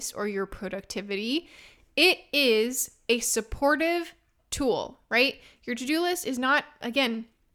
or your productivity. It is a supportive tool, right? Your to do list is not, again,